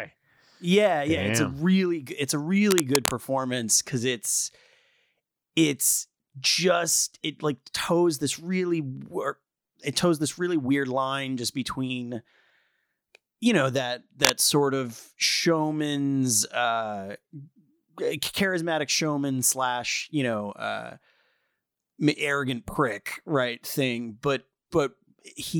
yeah, yeah. Damn. It's a really it's a really good performance because it's it's just it like toes this really it toes this really weird line just between you know that that sort of showman's uh charismatic showman slash you know uh arrogant prick right thing but but he